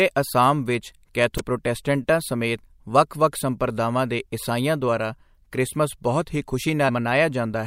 ਅਸਾਮ ਵਿੱਚ ਕੈਥੋਲਿਕ ਪ੍ਰੋਟੈਸਟੈਂਟਾਂ ਸਮੇਤ ਵੱਖ ਵੱਖ ਸੰਪਰਦਾਵਾਂ ਦੇ ਈਸਾਈਆਂ ਦੁਆਰਾ ਕ੍ਰਿਸਮਸ ਬਹੁਤ ਹੀ ਖੁਸ਼ੀ ਨਾਲ ਮਨਾਇਆ ਜਾਂਦਾ